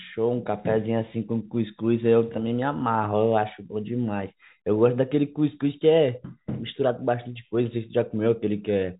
show, um cafezinho assim com cuscuz, eu também me amarro, eu acho bom demais. Eu gosto daquele cuscuz que é misturado com bastante coisa, não sei se tu já comeu aquele que é